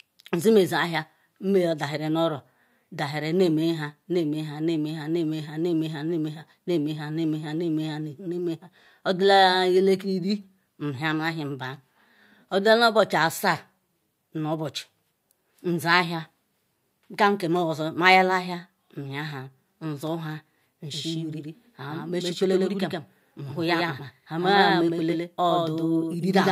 nzime ziahia nmeadaheri-noro dahera neme nha nemenha nemenha nemenha odula elekiri Irin nhiama-ewhi nbaa odula nobuchi asa nu-obuchi nziahia nkem ke meyozu mayala ahia yeha nsunha nshewuri meshikolewurigam nwuhia akpa mayaemekale oyodole me shikolewuriyam nwuha akpa maya emekale oyodole hrinabu